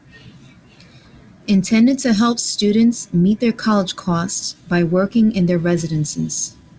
Intended to help students meet their college costs by working in their residences.